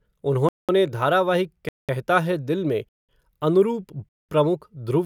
उन्होंने धारावाहिक कहता है दिल में अनुरूप प्रमुख ध्रुव